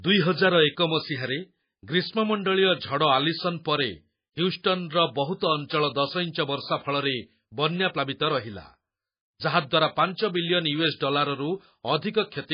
ଦୁଇହଜାରଏକ ମସିହାରେ, ଗ୍ରୀଷ୍ମମଣ୍ଡଳୀୟ ଝଡ଼ ଆଲିସନ୍ ପରେ, ହ୍ୟୁଷ୍ଟନ୍‍ର ବହୁତ ଅଞ୍ଚଳ ଦଶ ଇଞ୍ଚ ବର୍ଷା ଫଳରେ ବନ୍ୟାପ୍ଲାବିତ ରହିଲା, ଯାହାଦ୍ୱାରା ପାଞ୍ଚ ବିଲିୟନ୍ ୟୁଏସ୍ ଡଲାର୍‍ରୁ ଅଧିକ କ୍ଷତି